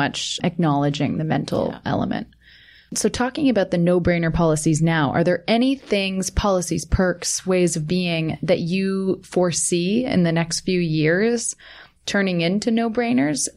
much acknowledging the mental yeah. element. So, talking about the no brainer policies now, are there any things, policies, perks, ways of being that you foresee in the next few years turning into no brainers